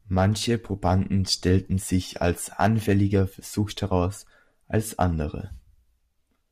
Manche Probanden stellten sich als anfälliger für Sucht heraus als andere.